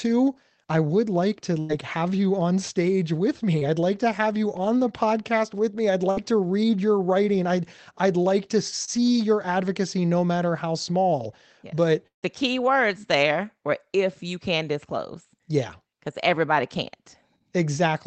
to, I would like to like have you on stage with me. I'd like to have you on the podcast with me. I'd like to read your writing. I'd I'd like to see your advocacy no matter how small. But the key words there were if you can disclose. Yeah. Cuz everybody can't. Exactly.